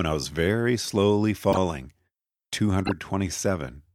dominoes very slowly falling. 227,